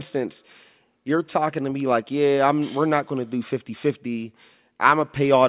instance, you're talking to me like, yeah, I'm. We're not going to do 50 50 I'm gonna pay all